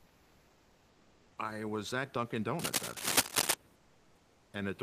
I was at Dunkin' Donuts actually. And the